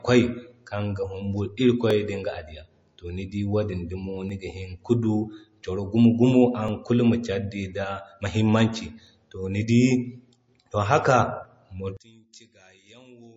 kway, kan ga humburu irikoy ŋda a diiya. To ni di wadin dumo niga hini ka du coro gumo-gumo aran kulu ma kera gayi ŋda muhimmanci. To ni di don haka mutumci gaayi yanwo